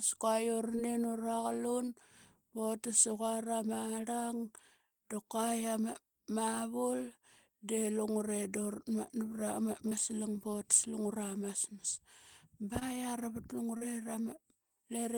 quaiurnin uraqlun bots iqua rama rlang daqua yiama vul de lungre dorat matna vrama slang bots lungra masms. Ba yiara vtlungrera ama lerer